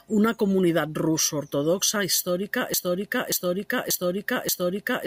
Una comunidad ruso ortodoxa histórica está